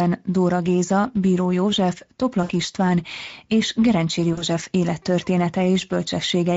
Dóra Géza, Bíró József, Toplak István és Gerencsér József élettörténete és bölcsességei